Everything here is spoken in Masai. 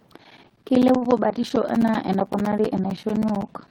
Keilepu batisho anaa enaponari enaisho niwok.